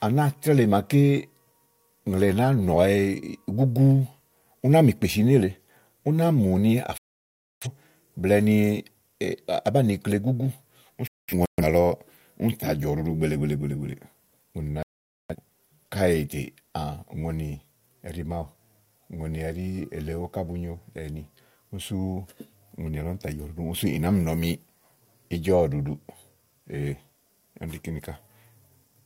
Á nááa trɛ́ɛ le màaké ùɲle nàáa nùaɔwɛ gúgúú, ú nàa mù ìkpèsì nélèe, ú náa mù ni à blɛ̀ɛ ni àá bánìi ikle gúgú, úni sú úŋoni àlɔ.